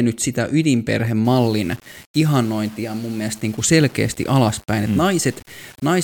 sitä ydinperhemallin ihannointia mun mielestä niin kuin selkeästi alaspäin. Mm. naiset, naiset ei niin kuin enää ihannoi sitä